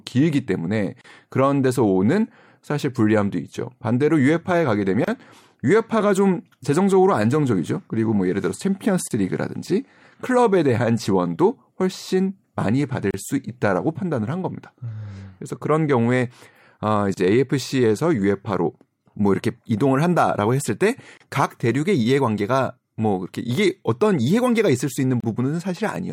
길기 때문에 그런 데서 오는 사실 불리함도 있죠 반대로 유에파에 가게 되면 유에파가 좀 재정적으로 안정적이죠 그리고 뭐 예를 들어서 챔피언스 리그라든지 클럽에 대한 지원도 훨씬 많이 받을 수 있다라고 판단을 한 겁니다. 음. 그래서 그런 경우에 어, 이제 AFC에서 UEFA로 뭐 이렇게 이동을 한다라고 했을 때 각 대륙의 이해관계가 뭐 이렇게 이게 어떤 이해관계가 있을 수 있는 부분은 사실